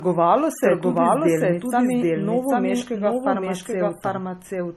Trgovalo se je tudi z delnicami novomeškega farmacevta.